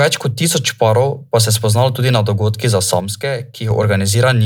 več kot tisoč parov pa se je spoznalo tudi na dogodkih za samske, ki jih organizira